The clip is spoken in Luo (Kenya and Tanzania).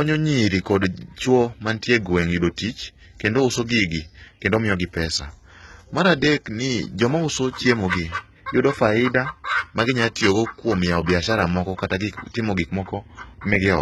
konyo nyiri kod chuo mantie egweng' yudo tich kendo uso gigi kendo miyo pesa. Mar adek ni joma uso chiemogi yudo faida magi nya tiyogo kuom yawo biashara moko kata timo gik moko ne gie